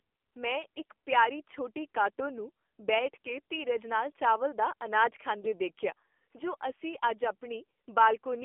ਮੈਂ ਇੱਕ ਪਿਆਰੀ ਛੋਟੀ ਕਾਟੋ ਨੂੰ ਬੈਠ ਕੇ ਧੀਰਜ ਨਾਲ ਚਾਵਲ ਦਾ ਅਨਾਜ ਖਾਂਦੇ ਦੇਖਿਆ ਜੋ ਅਸੀਂ ਅੱਜ ਆਪਣੀ ਬਾਲਕੋਨੀ